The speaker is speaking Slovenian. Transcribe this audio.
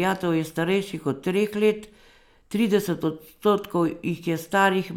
terjatev je starejših od treh let, trideset odstotkov jih je starih